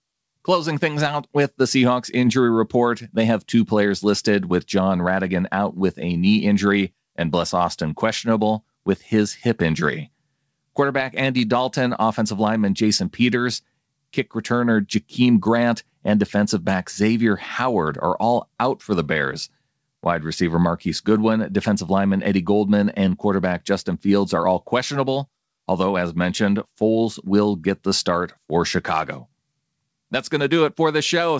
Closing things out with the Seahawks injury report, they have two players listed with Jon Rhattigan out with a knee injury and Bless Austin questionable with his hip injury. Quarterback Andy Dalton, offensive lineman Jason Peters, kick returner Jakeem Grant and defensive back Xavier Howard are all out for the Bears. Wide receiver Marquise Goodwin, defensive lineman Eddie Goldman, and quarterback Justin Fields are all questionable, although, as mentioned, Foles will get the start for Chicago. That's going to do it for the show.